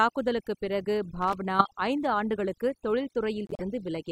தாக்குதலுக்குப் பிறகு, பாவனா ஐந்து ஆண்டுகளுக்கு தொழில்துறையில் இருந்து